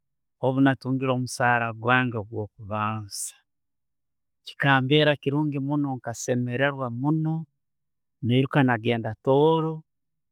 obwenatungire omusaala gwange gwo kubanza. Chikambera kirungi munno, nkasemererwa munno, nairuka nagenda tooro,